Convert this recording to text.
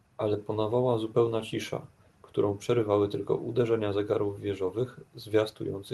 "Ale panowała zupełna cisza, którą przerywały tylko uderzenia zegarów wieżowych, zwiastujących